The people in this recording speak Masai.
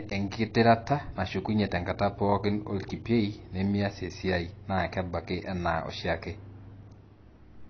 engitirata nashukunyie tenkata pooki olkipiei lemias esiai na kebaki ena oshiake.